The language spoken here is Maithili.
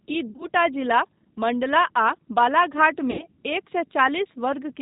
ई दूटा जिला मण्डला आ बालाघाट एक सए चालिस वर्ग